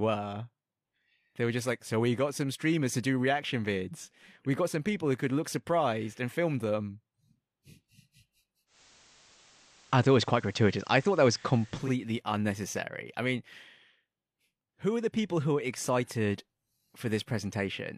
were. They were just like, so we got some streamers to do reaction vids. We got some people who could look surprised and film them. I thought it was quite gratuitous. I thought that was completely unnecessary. I mean, who are the people who are excited for this presentation?